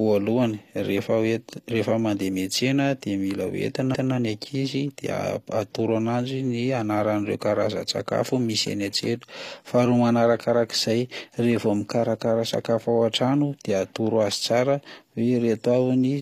voalohany rehefa hoent- rehefa mandeha miantsena dia mila hoentina ny ankizy dia atoro anazy ny anaran'ireo karazan-tsakafo misy eny an-tsena; faharoa manarakarak'izay raha vao mikarakara sakafo ao an-trano dia atoro azy tsara hoe ireto avy ny